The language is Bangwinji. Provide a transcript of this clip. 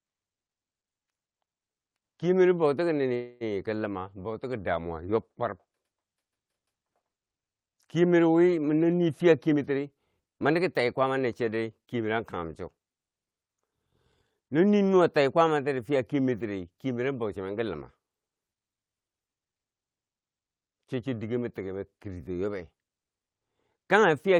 kemero bouti ke loma, bwouti ki da muwa yob kwa rub, ke mero wi no ni fiya kemero tiri maniki tai kwaama ner chet di kemero am ka ghum cho, noni nuwa tai kwaama ti fiya kemer tiri kemero an bwo chi nen ki loma chi chi dige ma tigi fo kiri to yobe, kaghe fiya